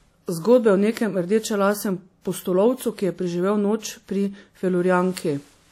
Zgodbe o nekem rdečelasem pustolovcu, ki je preživel noč pri Felurijanki.